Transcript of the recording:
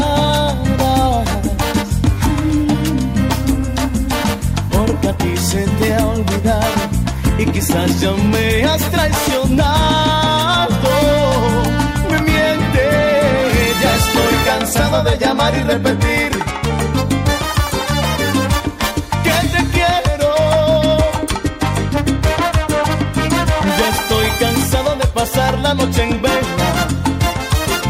ya me has traicionado. Me miente, ya estoy cansado de llamar y repetir que te quiero. Ya estoy cansado de pasar la noche en vela